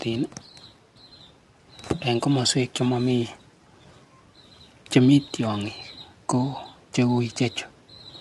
eng komaswek che mamii, che mii tiong'ik ko cheui che chu.